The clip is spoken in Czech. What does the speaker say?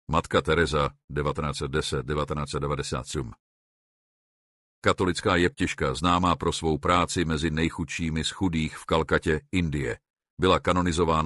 Matka Teresa 1910-1997 Katolická jeptiška, známá pro svou práci mezi nejchudšími z chudých v Kalkatě, Indie, byla kanonizována